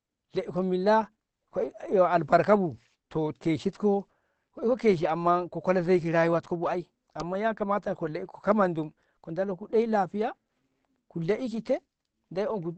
laiko milla ka iko yo albarka bu to keshi k ɗo keshi ne amman ka itkok keshi amman ka kola zai bu ai amma yakamata ka kah mandu ka ɗeyi lahiya ka la'ik te Deyi onku